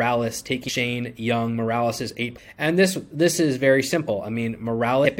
Morales taking Shane Young. Morales is and this this is very simple. I mean, Morales